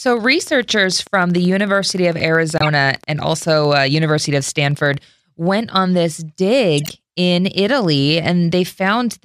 So, researchers from the University of Arizona and also uh, University of Stanford went on this dig in Italy and they found